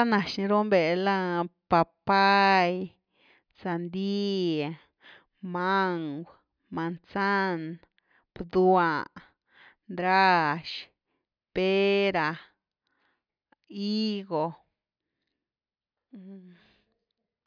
nax ni runbe la papay, sandie, mang’w, manzan, bdua, ndrax, pera, higo.